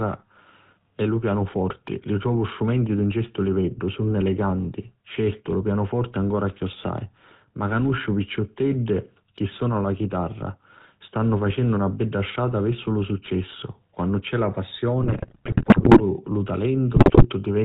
chi lu pianuforti, li trovu strumenti di un certu liveddu, sunnu eleganti, certu lu pianuforti ancora chiossai. Ma canusciu picciutteddi chi sunannu la chitarra stannu facennu na bedda strata versu lu successu. Quannu c'è la passioni e poi puru lu talentu tuttu diventa